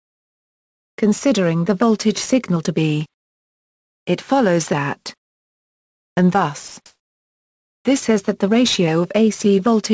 Considering the voltage signal to be, it follows that, and thus, this says that the ratio of AC voltage